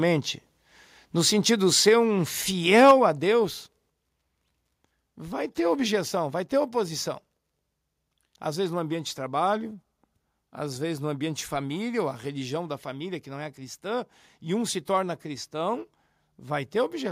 no sentido de ser um fiel a Deus, vai ter objeção, vai ter oposição. Às vezes no ambiente de trabalho, às vezes no ambiente de família, ou a religião da família que não é cristã, e um se torna cristão vai ter